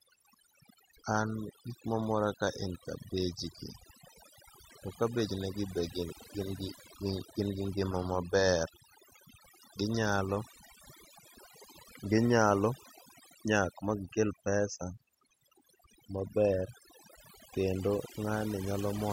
an gik mamora kae en kabijgi to kabij negi be gin gi gin gin gi ngima maber. Ginyalo ginyalo nyak magikel pesa maber kendo ng'ani nyalo mor